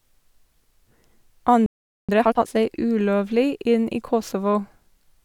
Andre har tatt seg ulovlig inn i Kosovo.